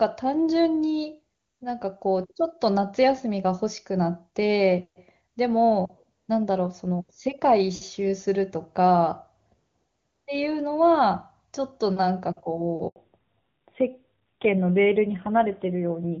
か単純になんかこう、ちょっと夏休みが欲しくなって、でも、なんだろう、その世界一周するとか、っていうのは、ちょっとなんかこう、世間のレールに離れてるように